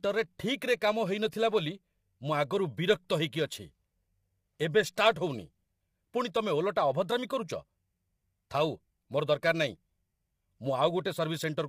ସେଣ୍ଟରରେ ଠିକ୍‌ରେ କାମ ହେଇନଥିଲା ବୋଲି ମୁଁ ଆଗରୁ ବିରକ୍ତ ହେଇକି ଅଛି । ଏବେ ଷ୍ଟାର୍ଟ ହଉନି, ପୁଣି ତମେ ଓଲଟା ଅଭଦ୍ରାମି କରୁଚ, ଥାଉ ମୋର ଦରକାର ନାହିଁ, ମୁଁ ଆଉଗୋଟେ ସର୍ଭିସ୍ ସେଣ୍ଟରକୁ